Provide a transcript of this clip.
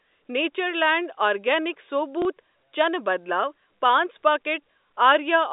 Natureland organics ثوبوٗت چنہٕ بدلاو پانٛژ پاکٮ۪ٹ آریٖا